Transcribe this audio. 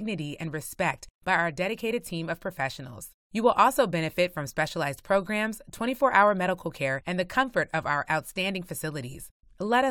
dignity, and respect by our dedicated team of professionals. You will also benefit from specialized programs, 24 hour medical care, and the comfort of our outstanding facilities. Let